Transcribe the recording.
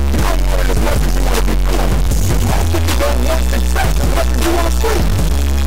You don't want it as much as you want to be cool. You, most of you don't want success as much as you want to sleep.